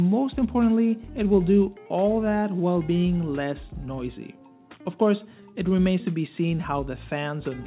most importantly, it will do all that while being less noisy. Of course, it remains to be seen how the fans on